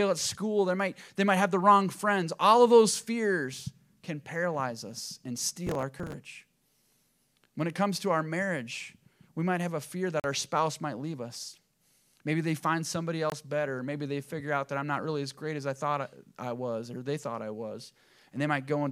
at school, they might, they might have the wrong friends. All of those fears can paralyze us and steal our courage. When it comes to our marriage, we might have a fear that our spouse might leave us. Maybe they find somebody else better. Maybe they figure out that I'm not really as great as I thought I was or they thought I was. And they might go and